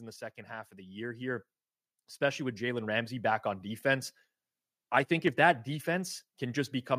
in the second half of the year here, especially with Jalen Ramsey back on defense. I think if that defense can just become